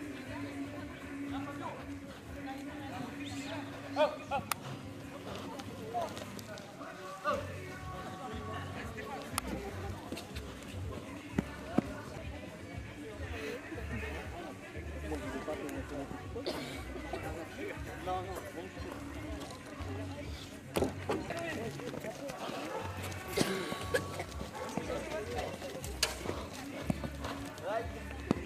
oh, oh.